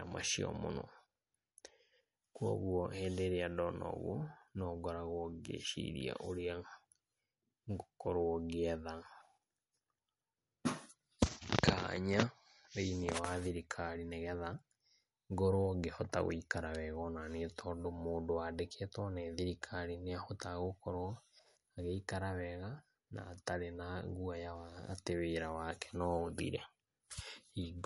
macio mũno. Koguo rĩrĩa ndona ũguo nongorwo ngĩciria ngũkorwo ngĩetha kanya thĩiniĩ wa thirikari nĩgetha ngoro ngĩhota gũikara wega onaniĩ tondũ mũndũ wandĩkĩtwo nĩ thirikari nĩahotaga gũkorwo agĩikara wega na atarĩ na guoya wa wĩra wake no ũthire hingo